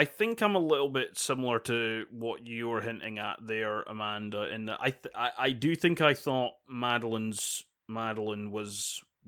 I think I'm a little bit similar to what you were hinting at there, Amanda. In that I, th- I, I do think I thought Madeline's Madeline was